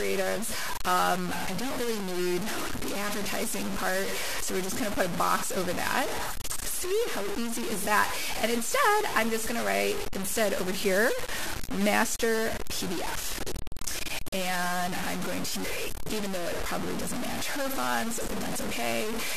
creatives. Um, I don't really need the advertising part. So we're just going to put a box over that. See how easy is that? And instead, I'm just going to write instead over here, master PDF. And I'm going to even though it probably doesn't match her fonts, but that's okay.